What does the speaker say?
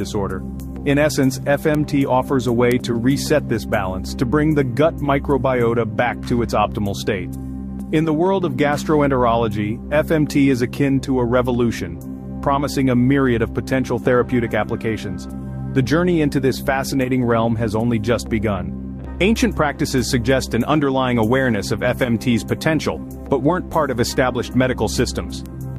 disorder. In essence, FMT offers a way to reset this balance to bring the gut microbiota back to its optimal state. In the world of gastroenterology, FMT is akin to a revolution, promising a myriad of potential therapeutic applications. The journey into this fascinating realm has only just begun. Ancient practices suggest an underlying awareness of FMT's potential, but weren't part of established medical systems.